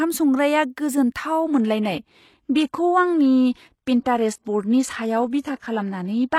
संग्राया गोजोनथाव मोनलायनाय बेखौ आंनि पिन्टारेस्ट ब'र्डनि सायाव बिथा खालामनानै